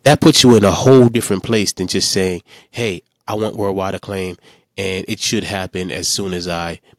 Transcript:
that puts you in a whole different place than just saying, hey, I want worldwide acclaim and it should happen as soon as I